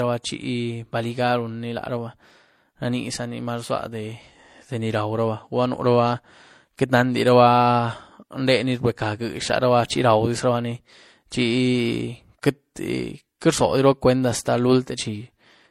chi baligà runí lanyruba, ranizaní maruó zlua de-de ni rauraba, gula nurana queitynandiraba ndení rbaca gwiex laraba, chi raudizrabaní, chi queit-queity rzobdiraba cwuen hasta lulte zhí,